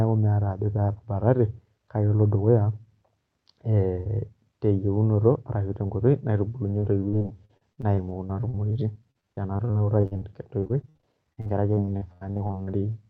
neakuvmeeta petabatate na kepuo dukuya tenkaraki entouwoi tenatumo eutaki entouwoi eniko